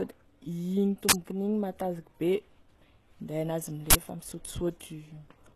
da igny tombokiny igny mantajaky be minday an'azy milefa misaotesaoty